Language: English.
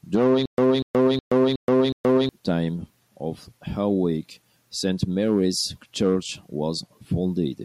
During time at Hamwic, Saint Mary's Church was founded.